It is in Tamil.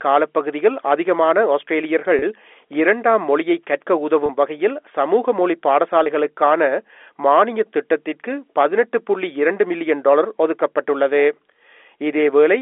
காலப்பகுதியில் அதிகமான ஆஸ்திரேலியர்கள் இரண்டாம் மொழியை கற்க உதவும் வகையில் சமூக மொழி பாடசாலைகளுக்கான மானிய திட்டத்திற்கு பதினெட்டு புள்ளி இரண்டு மில்லியன் டாலர் ஒதுக்கப்பட்டுள்ளது இதேவேளை